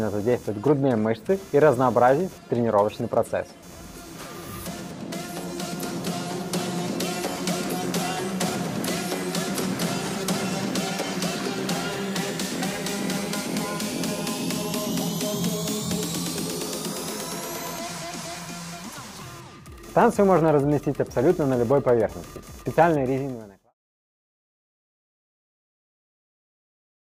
задействовать грудные мышцы и разнообразить тренировочный процесс. Станцию можно разместить абсолютно на любой поверхности. Специальные резиновые накладки на ножки защитят напольное покрытие от повреждений